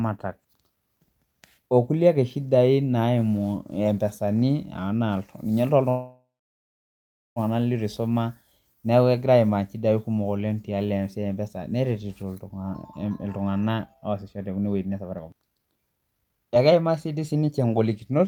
okulie nyamalitin naimu empesani teneponu ltunganak itusuma na keaku kegira aimaa shida sapuk neretito ltunganak oimgua enewueji e Safaricom ekeimaa sinye ngolikinot